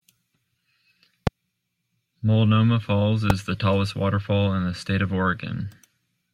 Multnomah Falls is the tallest waterfall in the state of Oregon.